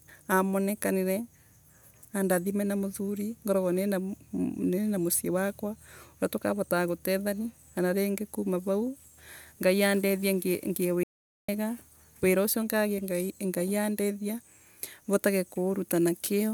amonekanire. andathime no muthuri ngoragwa ni nina musii wakwa uria tukavotaga gutethania ano ringi kuma vau ngai andethie ngie wira mwega wira asio ngagia ngai ngai andethia votage kuuruta na kio